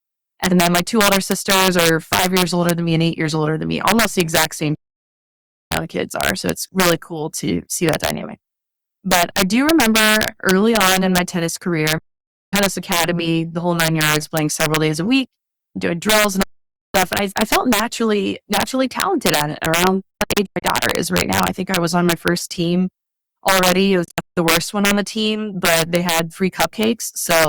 And then my two older sisters are five years older than me and eight years older than me, almost the exact same own kids are. So it's really cool to see that dynamic. But I do remember early on in my tennis career, tennis academy, the whole nine yards, playing several days a week doing drills and stuff. And I, I felt naturally, naturally talented at it around the age my daughter is right now. I think I was on my first team already. It was definitely the worst one on the team, but they had free cupcakes. So